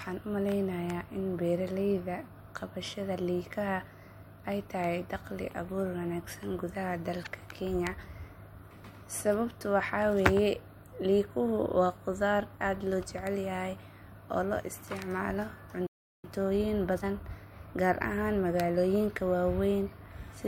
waaxan umaleynaya in beeraleyda qabashada likaha ey tahay dakhli abuur wanaagsan gudaxa dalka Kenya sababto waxa wey likuhu waa qudar aad lo jecalyaha lo isticmalo cuntoyin baadan gar ahaan magaloyinka waweyn